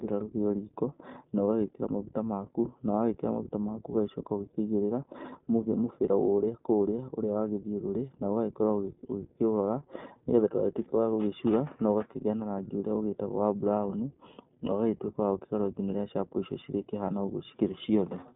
rũgĩo riko, na ũgagĩkĩra maguta maku, na wagĩkĩra maguta maku ũgagĩcoka ũgakĩigĩrĩra mũbĩro ũrĩa, ũrĩa wa gĩthiũrũrĩ na ũgagĩkorwo ũgĩkĩrora nĩgetha ndũgagĩtuĩke wa gũgĩcura na ũgakĩgĩa na rangi ũrĩa wĩtagwo wa brown na ũgatuĩka wa gũkĩgarũra nginya rĩrĩa chapo icio cirĩkĩhana ũguo cikĩrĩ ciothe.